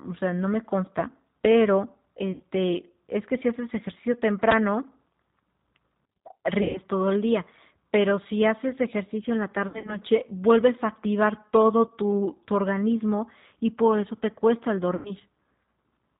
o sea, no me consta, pero este, es que si haces ejercicio temprano, rindes todo el día. Pero si haces ejercicio en la tarde noche, vuelves a activar todo tu, tu organismo y por eso te cuesta el dormir.